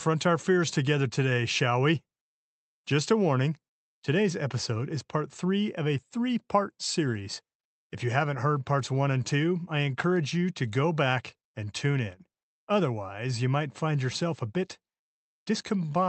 confront our fears together today, shall we? Just a warning today's episode is part three of a three part series. If you haven't heard parts one and two, I encourage you to go back and tune in. Otherwise, you might find yourself a bit discombobulated.